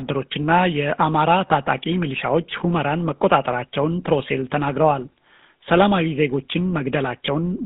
ወታደሮችና የአማራ ታጣቂ ሚሊሻዎች ሁመራን መቆጣጠራቸውን ትሮሴል ተናግረዋል። ሰላማዊ ዜጎችን መግደላቸውን፣